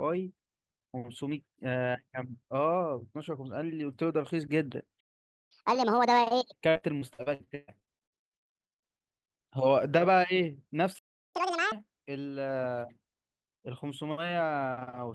اي 500 اه كان- آه، ب 12500 قال لي قلت له ده رخيص جدا قال لي ما هو ده بقى ايه الكارت المستقبلي بتاعي هو ده بقى ايه نفس الواد اللي معاه ال ال 500 او